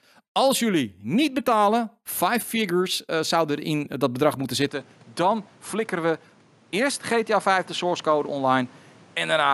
Als jullie niet betalen, five figures uh, eh, zouden er eh, in dat bedrag moeten zitten. Dan flikkeren we eerst GTA 5 de source code online. En daarna